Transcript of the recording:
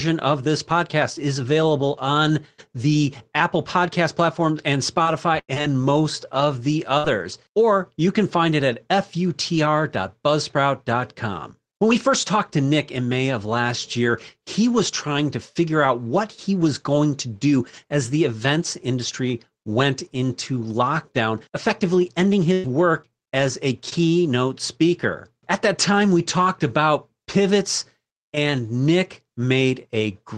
of this podcast is available on the Apple Podcast platforms and Spotify and most of the others. Or you can find it at futr.buzzsprout.com. When we first talked to Nick in May of last year, he was trying to figure out what he was going to do as the events industry went into lockdown, effectively ending his work as a keynote speaker. At that time, we talked about pivots, and Nick made a